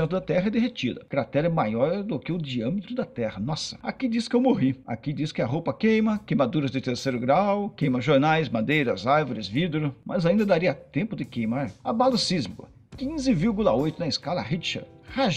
da Terra é derretida. cratera é maior do que o diâmetro da Terra. Nossa. Aqui diz que eu morri. Aqui diz que a roupa queima, queimaduras de terceiro grau, queima jornais, madeiras, árvores, vidro. Mas ainda daria tempo de queimar. Abalo sísmico. 15,8 na escala Richter.